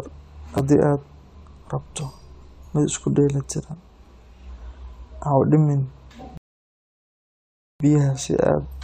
haddii aad rabto mid isku dheelitiran, ha u dhimin biyaha si aad